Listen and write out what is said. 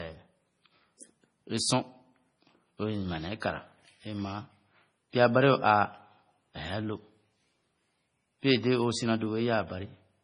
é sor é o’yema nee kàrà maa. pya bari o’aa, ee a’lo. Pie déé o’sina du wēē yaa bari